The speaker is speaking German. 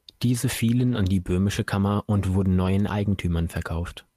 Diese fielen an die Böhmische Kammer und wurden neuen Eigentümern verkauft.